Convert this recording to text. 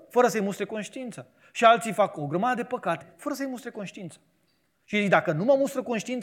fără să-i mustre conștiința. Și alții fac o grămadă de păcate, fără să-i mustre conștiința. Și zic, dacă nu mă mustră conștiința,